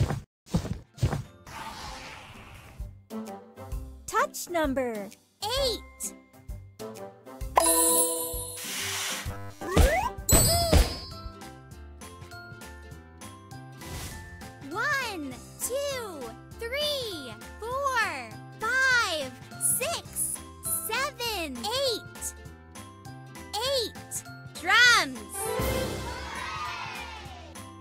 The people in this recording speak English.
Touch number hands.